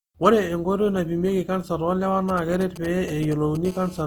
Ore enkoitoi naipimieki kansa toolewa naa keret pee eyiolouni kansa